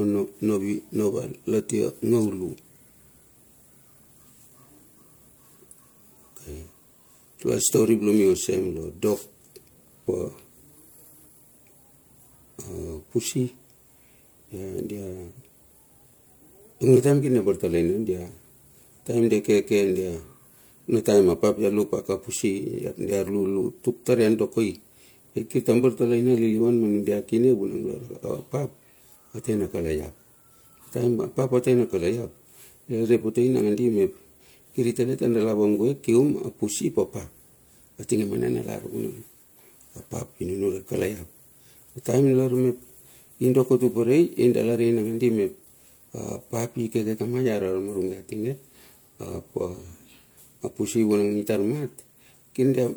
nono, novi, noval, latia, ngaulu. Truhats stori blong mi olsem long dok pa pusi. Iong na taem kirdia bartalalaina dia taem keke dia. iong na taem a pap ia lupa ka pusi. Diarlulu tuk tar ia doko i, ai kir ta bartalaina lilivan ma nundia kine vunang apap, atena kalaiap. A taem a pap a tena kalaiap, dala re potei nandi mep kiri tale tar dala vangue kium a pusi pa pap atinge ma nanalar vunang a pap inunure kalaiap. Taem dalarei mep di doko tuperei, ai dalarei nangadi mep apap ikeke kama ia ararmarunge atinge ap a pusi vunang itar mat. Kirdia